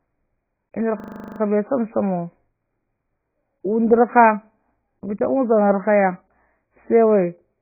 ennarahabew samsamwo undaraha vita uzangarahaya shewe